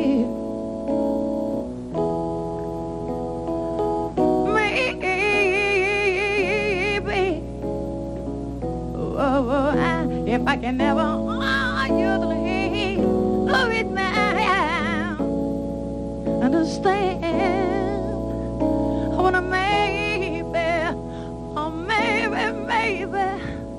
Maybe, oh, I, oh, oh, if I can never, oh, you'll love oh, it now. Understand.